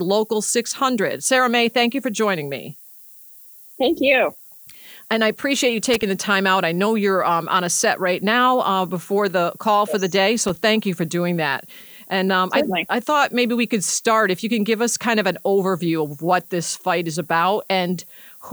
Local 600. Sarah Mae, thank you for joining me. Thank you and I appreciate you taking the time out. I know you're um, on a set right now uh, before the call for the day, so thank you for doing that. And um, I, I thought maybe we could start if you can give us kind of an overview of what this fight is about and